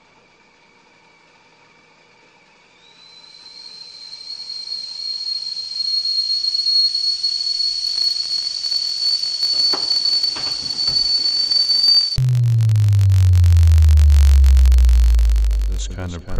this kind of